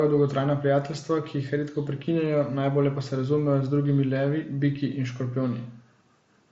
v dolgotrajna prijateljstva, ki jih redko prekinjajo, najbolje pa se razumejo z drugimi levi, biki in škorpijoni.